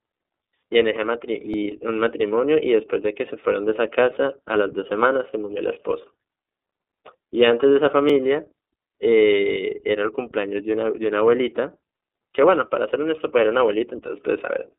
Y en ese matri- y un matrimonio, y después de que se fueron de esa casa, a las dos semanas se murió la esposa. Y antes de esa familia, eh, era el cumpleaños de una, de una abuelita, que bueno, para ser honesto, pues era una abuelita, entonces pues a ver,